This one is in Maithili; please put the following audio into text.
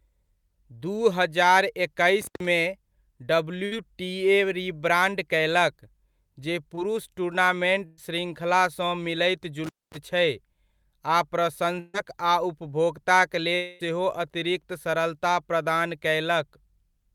दू हजार एकैसमे, डब्ल्यूटीए रिब्राण्ड कयलक, जे पुरुष टूर्नामेन्ट शृङ्खलासँ मिलैत छै, आ प्रशंसक आ उपभोक्ताक लेल सेहो अतिरिक्त सरलता प्रदान कयलक।